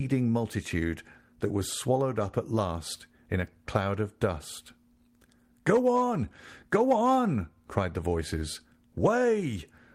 multitude that was swallowed up at last in a cloud of dust. Go on! Go on! cried the voices. Way!